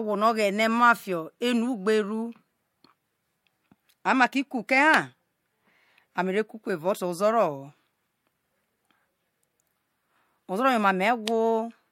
ma fino ehu ugberh amske ku ke hd amere ku te evao oto ozoro yo isoko yo ozoro so omanio egwo